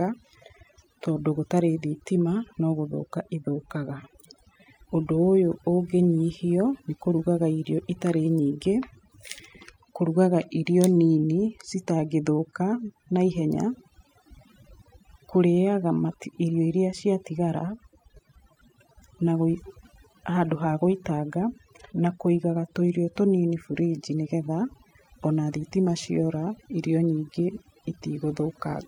tondũ gũtarĩ thitima no gũthũka ithũkaga. Ũndũ ũyũ ũngĩnyihio nĩ kũrugaga irio itarĩ nyingĩ, kũrugaga irio nini citangĩthũka naihenya, kũrĩaga matigio, irio iria ciatigara, handũ hagwĩtanga, na kwĩgaga tũirio tũnini burinji nĩgetha ona thitima ciora irio nyingĩ itigũthũkanga.